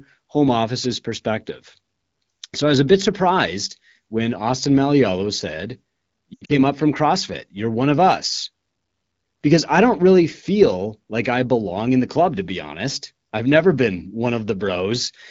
home office's perspective. So I was a bit surprised when Austin Malleolo said, You came up from CrossFit, you're one of us. Because I don't really feel like I belong in the club, to be honest. I've never been one of the bros,